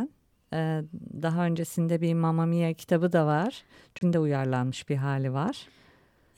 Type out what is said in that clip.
E, daha öncesinde bir Mamma Mia kitabı da var. için de uyarlanmış bir hali var.